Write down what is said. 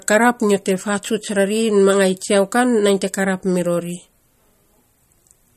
karap nyo te fatsuts rarin mangai tsiau kan, nainy te karap mi ror ri.